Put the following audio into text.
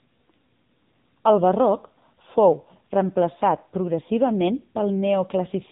El Barroc fou reemplaçat progressivament pel Neoclassicisme.